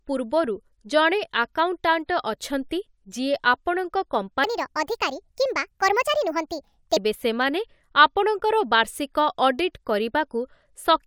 ପୂର୍ବରୁ ଜଣେ ଆକାଉଣ୍ଟାଣ୍ଟ ଅଛନ୍ତି ଯିଏ ଆପଣଙ୍କ କମ୍ପାନୀର ଅଧିକାରୀ କିମ୍ବା କର୍ମଚାରୀ ନୁହଁନ୍ତି, ତେବେ ସେମାନେ ଆପଣଙ୍କର ବାର୍ଷିକ ଅଡିଟ୍ କରିବାକୁ